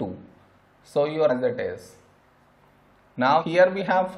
2. So you as it is. Now here we have